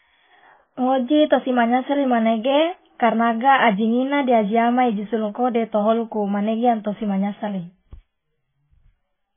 ngoji tosi manyasali manege karnaga aji ngina de aji ama iji suloko de to holuku manege yang tosi manyasali.